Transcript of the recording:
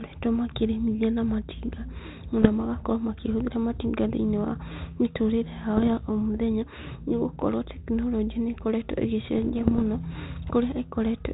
makoretwo makĩrĩmithia na matinga, ona magakorwo makĩhũthĩra matinga thĩinIĩ wa mĩtũrĩre yao ya o mũthenya, nĩgũkorwo tekinoronjĩ nĩ ikoretwo ĩgĩcenjia mũno, kũrĩa ĩkoretwo